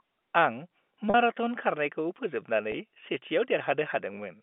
आं माराथन खारनायखौ फोजोबनानै सेथिआव देरहानो हादोंमोन।